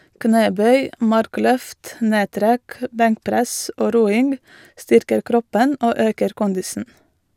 Knebøy, markløft, nedtrekk, benkpress og roing styrker kroppen og øker kondisen.